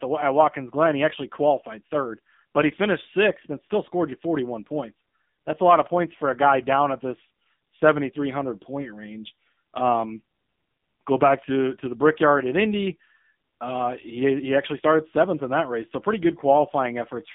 the at Watkins Glen, he actually qualified third, but he finished sixth and still scored you 41 points that's a lot of points for a guy down at this 7,300 point range. Um, go back to to the Brickyard at Indy. Uh, he he actually started seventh in that race, so pretty good qualifying efforts